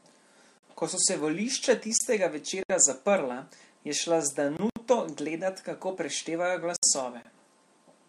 Ko so se volišča tistega večera zaprla, je šla z Danuto gledat, kako preštevajo glasove.